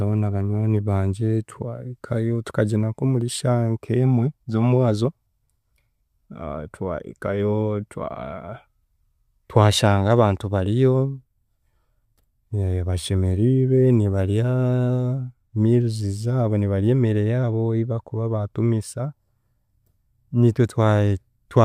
na banywani bangye twahikayo tukagyenda nk'omuri shaaha nk'emwe z'omwazo twahikayo twa- twashanga abantu bariyo bashemeriirwe nibarya meals zaabo nibarya emere yaabo ei bakuba baatumisa nitwe nitwe twa-